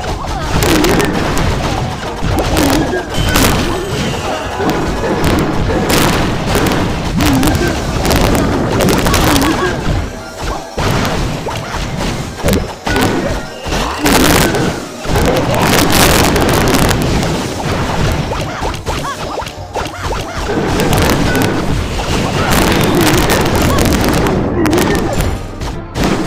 Oh, my God.